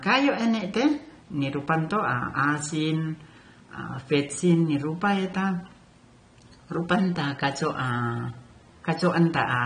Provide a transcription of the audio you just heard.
ene'te nerupanto'a asin a'fitsin nirupa yeta rupanta kaco'a- ta'alana